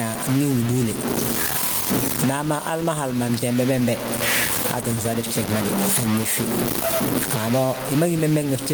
yaa ngi ngi bihúle. Nda hali ma hal njembe bembe, aa ttin sadi fjif ma de, anyis fi. Waabo hi ma gim bembe ngi fjif